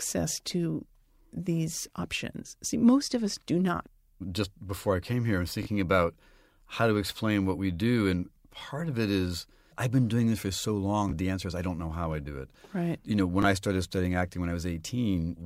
access to these options. See, most of us do not. Just before I came here, I was thinking about how to explain what we do, and part of it is. I've been doing this for so long. The answer is I don't know how I do it. Right. You know, when I started studying acting when I was 18,